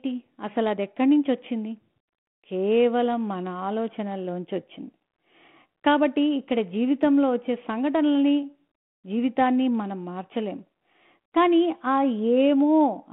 అసలు అది ఎక్కడి నుంచి వచ్చింది కేవలం మన ఆలోచనల్లోంచి వచ్చింది కాబట్టి ఇక్కడ జీవితంలో వచ్చే సంఘటనలని జీవితాన్ని మనం మార్చలేం కానీ ఆ ఏమో